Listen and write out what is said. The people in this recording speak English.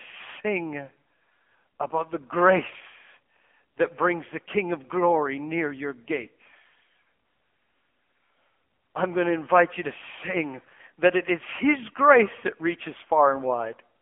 sing about the grace that brings the King of Glory near your gates. I'm going to invite you to sing that it is His grace that reaches far and wide